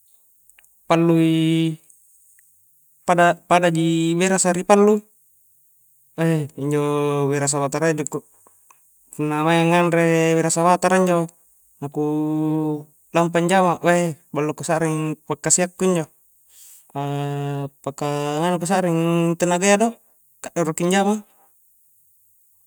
pallu i pada-pada ji berasa ri pallu, weh injo berasa batarayya punna mainga nganre berasa batara injo na ku lampa anjama weh ballo ku sa'ring pakkasia'ku injo, paka nganu ku sakring tenagayya do ka'doro ki anjama.